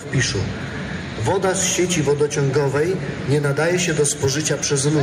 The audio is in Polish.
Woda z sieci wodociągowej nie nadaje się do spożycia przez ludzi.